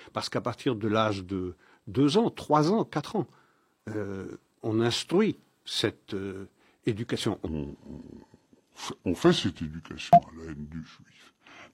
Parce qu'à partir de l'âge de 2 ans, 3 ans, 4 ans, euh, on instruit cette euh, éducation. On, fait cette éducation à la haine du juif.